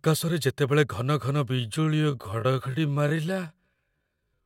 ଆକାଶରେ ଯେତେବେଳେ ଘନଘନ ବିଜୁଳି ଓ ଘଡ଼ଘଡ଼ି ମାରିଲା,